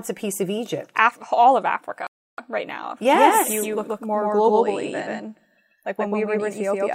a piece of Egypt. Af- all of Africa right now. Yes. If you look more globally, even like when we were in Ethiopia,